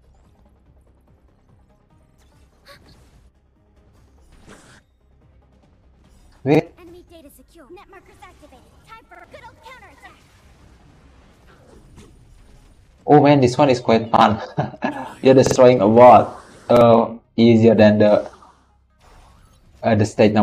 Wait. Enemy data secure. activated. Time for good old counterattack. Oh man, this one is quite fun. You're destroying a wall. Uh, easier than the uh, the stage number